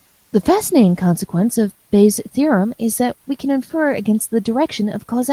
The fascinating consequence of Bayes' theorem is that we can infer against the direction of